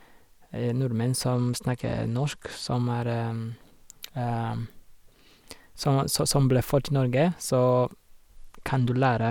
Nordmenn som snakker norsk, som er som er så som ble født i Norge, så kan du lære